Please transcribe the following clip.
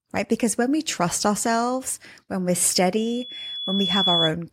Right? Because when we trust ourselves, when we're steady, when we have our own